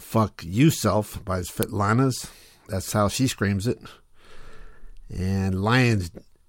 Fuck Yourself by Svetlanas. That's how she screams it. And Lion's